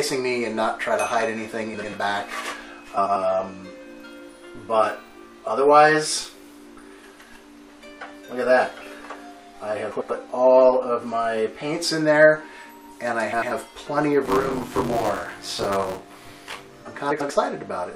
facing me and not try to hide anything in the back. Um, but otherwise, look at that. I have put all of my paints in there and I have plenty of room for more. So I'm kind of excited about it.